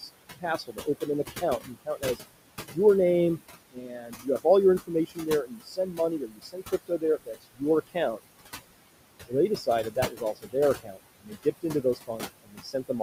this hassle to open an account, and the account has your name and you have all your information there, and you send money or you send crypto there, that's your account. Well, they decided that was also their account, and they dipped into those funds and they sent them